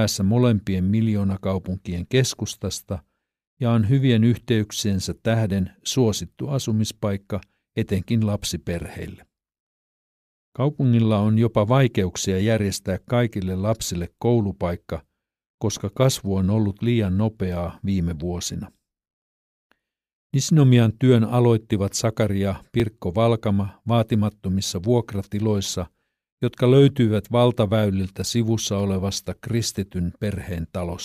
päässä molempien miljoonakaupunkien keskustasta ja on hyvien yhteyksiensä tähden suosittu asumispaikka etenkin lapsiperheille. Kaupungilla on jopa vaikeuksia järjestää kaikille lapsille koulupaikka koska kasvu on ollut liian nopeaa viime vuosina. Nisnomian työn aloittivat Sakaria Pirkko Valkama vaatimattomissa vuokratiloissa, jotka löytyivät valtaväyliltä sivussa olevasta kristityn perheen talosta.